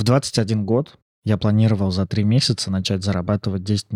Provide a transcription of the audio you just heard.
21 год я планировал за три месяца начать зарабатывать 10